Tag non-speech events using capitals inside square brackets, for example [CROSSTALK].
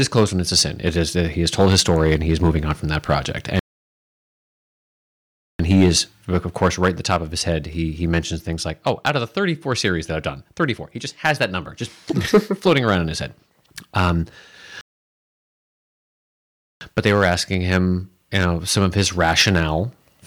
is closed when it's a sin. It is he has told his story and he is moving on from that project. And he is of course right at the top of his head. He he mentions things like oh out of the thirty four series that I've done thirty four. He just has that number just [LAUGHS] floating around in his head. Um, but they were asking him you know some of his rationale